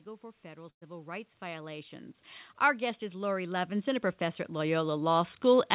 for federal civil rights violations violations. Our guest is Laurie Levenson, a professor at Loyola Law School